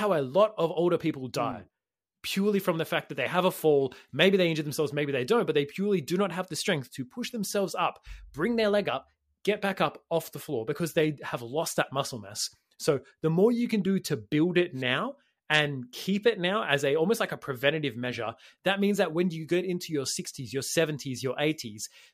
how a lot of older people die. Mm. Purely from the fact that they have a fall, maybe they injure themselves, maybe they don't, but they purely do not have the strength to push themselves up, bring their leg up, get back up off the floor because they have lost that muscle mass. So the more you can do to build it now and keep it now as a almost like a preventative measure, that means that when you get into your 60s, your 70s, your 80s,